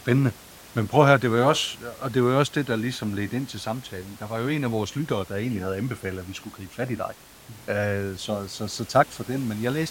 Spændende. Men prøv her, det var jo også, og det var jo også det, der ligesom ledte ind til samtalen. Der var jo en af vores lyttere, der egentlig havde anbefalet, at vi skulle gribe fat i dig. Mm. Øh, så, så, så tak for den. Men jeg læste